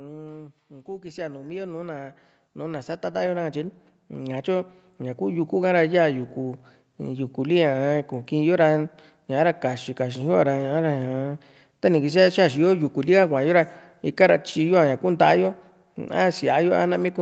uun iku kisia numi yo núu ná satat yo nakatye ni ña´tyu ña kuu yuku ha´ra yá yukuli kukiin yo ra ña´ra kaxi yo a´ra ñaa tani kísiaa xaxi yo yukuli ka kua´yo ra ika ra tyi yo´a ñaa ku nta´a yo a síaa yo a nami